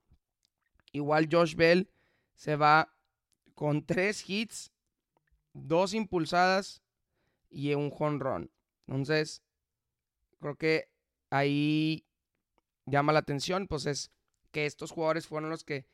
Igual Josh Bell se va con tres hits, dos impulsadas y un jonrón. Entonces, creo que ahí llama la atención, pues es que estos jugadores fueron los que,